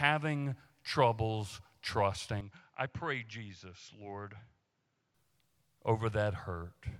having troubles trusting, I pray, Jesus, Lord, over that hurt,